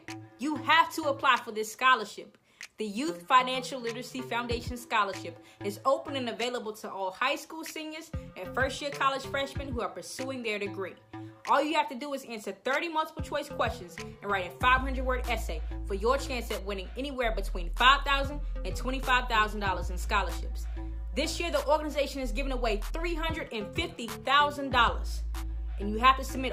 you have to apply for this scholarship. The Youth Financial Literacy Foundation Scholarship is open and available to all high school seniors and first year college freshmen who are pursuing their degree. All you have to do is answer 30 multiple choice questions and write a 500 word essay for your chance at winning anywhere between $5,000 and $25,000 in scholarships. This year, the organization is giving away $350,000 and you have to submit